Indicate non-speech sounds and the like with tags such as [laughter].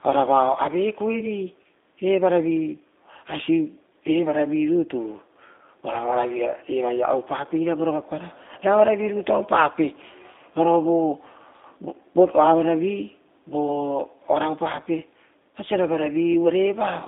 avekuive evana virutu ra evaia oupa peira vorogaparo [hesitation] vo oa, ra a pape, evara vi orare eva